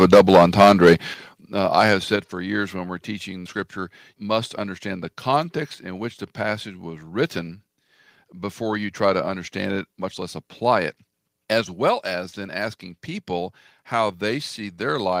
a double entendre uh, I have said for years when we're teaching scripture, must understand the context in which the passage was written before you try to understand it, much less apply it, as well as then asking people how they see their life